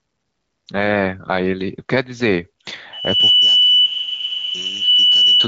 É, aí ele, quer dizer, é porque assim, ele fica dentro